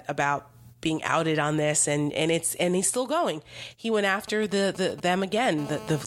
about being outed on this and and it's and he's still going he went after the, the them again the, the